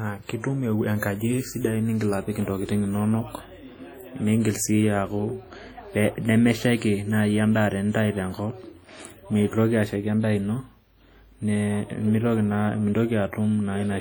naa itum enkaji sidai ningil nipik ntokiting inonok, nemeshaiki naaji endaa tenintayu tenkop ,meitoki ashaiki naa endaa ino mintoki atum ina